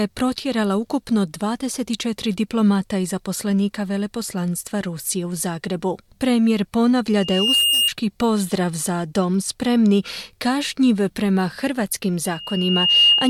je protjerala ukupno 24 diplomata i zaposlenika veleposlanstva Rusije u Zagrebu. Premijer ponavlja da je ustaški pozdrav za dom spremni kažnjiv prema hrvatskim zakonima, a